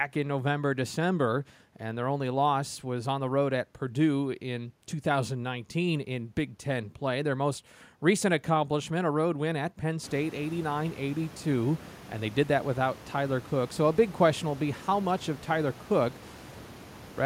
back in November, December, and their only loss was on the road at Purdue in 2019 in Big Ten play. Their most recent accomplishment, a road win at Penn State 89 82, and they did that without Tyler Cook. So a big question will be how much of Tyler Cook. Brad